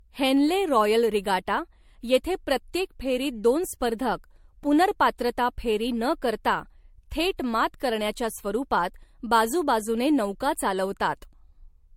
Henley Royal Regatta येथे प्रत्येक फेरीत दोन स्पर्धक, पुनर्पात्रता फेरी न करता थेट मात करण्याच्या स्वरूपात, बाजूबाजूने नौका चालवतात.